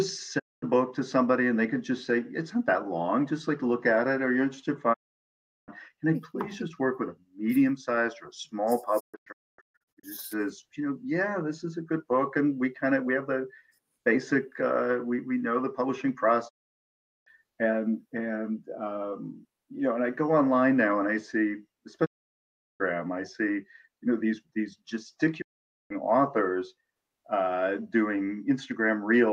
just book to somebody and they could just say it's not that long just like look at it are you interested fine can i mm. please just work with a medium sized or a small publisher who just says you know yeah this is a good book and we kind of we have the basic. Uh, we we know the publishing process, and and um, you know, and I go online now and I see, especially Instagram, I see you know these these gesticulating authors uh, doing Instagram reels